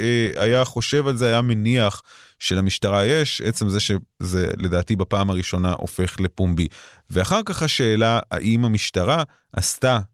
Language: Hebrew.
שהיה חושב על זה היה מניח שלמשטרה יש עצם זה שזה לדעתי בפעם הראשונה הופך לפומבי. ואחר כך השאלה האם המשטרה עשתה